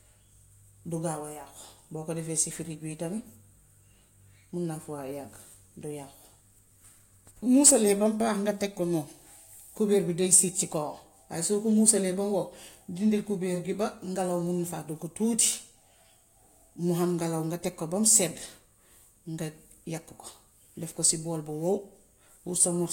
du gaaw a yàqu. Boo ko defee si firig bi tam mun na faa yàgg, du yàqu. Musalee bam baax nga teg noonu, kubéer gi day siit ci kawam. Waaye soo ko muusalee bam wow, dindi kubéer gi ba ngalaw mun na faa duggu tuuti. Mu ham ngelaw nga teg ko bam sedd, nga yakk ko, def ko si bool bu wow. Wut sa morso